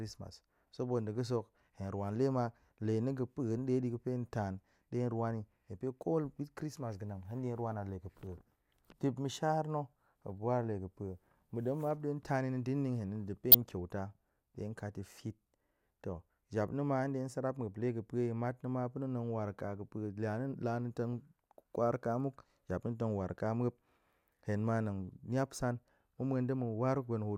chrismas, sobo nde ga̱sek hen rwan le ma le na̱ ga̱ pa̱e nde di ga̱pe hen taan de rwan ni, niefe ko chrismas ga̱nang hen de rwan a le ga̱ pa̱e. Dip ma̱shar na̱ muop rwan a le ga̱ pa̱e, ma̱ dem ma muop de taan ni tong da̱ pen kyaita de kat ta̱ fit, to jap na̱ ma hen de sarap muop le ga̱ pa̱e hi mat na̱ ma pa̱na̱ tong war ka ga̱ pa̱e la na̱ la na̱ tong kwar ka muk jap na̱ tong war ka muop hen ma hen niap san, ma̱ muen de ma̱ war gwen